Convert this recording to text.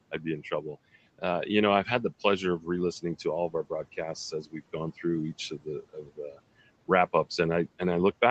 I'd be in trouble. Uh, you know, I've had the pleasure of re-listening to all of our broadcasts as we've gone through each of the of the wrap ups, and I and I look back